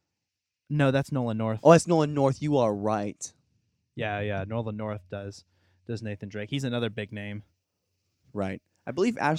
No, that's Nolan North. Oh, that's Nolan North. You are right. Yeah, yeah, Nolan North does does Nathan Drake. He's another big name. Right. I believe Ashley